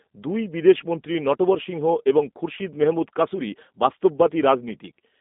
দুই বিদেশ মন্ত্রী নটবর সিংহ, এবং খুরশিদ মেহমুদ কাসুরি, বাস্তববাদী রাজনীতিক